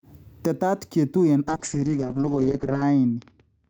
Tetat ketuyen ak siriik ap logoywek raini